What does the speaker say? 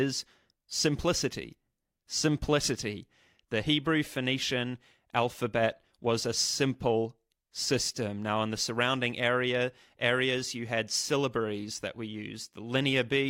is simplicity. Simplicity. The Hebrew Phoenician alphabet was a simple system. Now, in the surrounding area areas, you had syllabaries that were used: the linear B